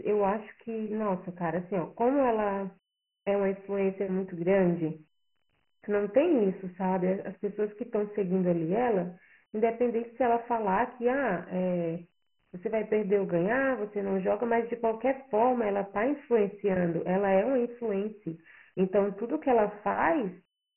eu acho que, nossa, cara, assim, ó, como ela é uma influência muito grande, não tem isso, sabe? As pessoas que estão seguindo ali ela, independente se ela falar que, ah, é, você vai perder ou ganhar, você não joga, mas de qualquer forma ela tá influenciando, ela é uma influência. Então, tudo que ela faz